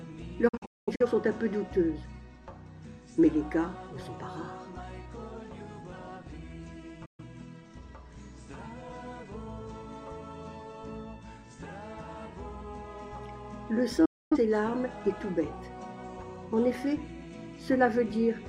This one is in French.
leurs conclusions sont un peu douteuses. Mais les cas ne sont pas rares. Le sens ces larmes est tout bête. En effet, cela veut dire